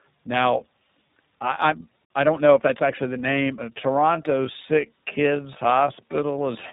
Now, I, I'm I don't know if that's actually the name. Uh, Toronto Sick Kids Hospital is.